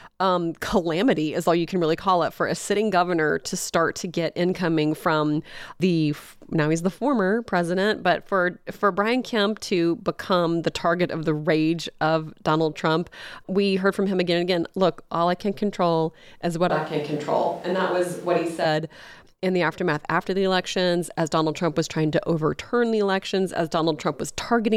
um, calamity is all you can really call it for a sitting governor to start to get incoming from the now he's the former president, but for for Brian Kemp to become the target of the rage of Donald Trump, we heard from him again and again. Look, all I can control is what I can control, and that was what he said in the aftermath after the elections, as Donald Trump was trying to overturn the elections, as Donald Trump was targeting